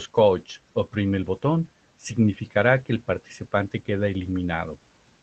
"coaches" oprime el botón, significará que el participante queda eliminado.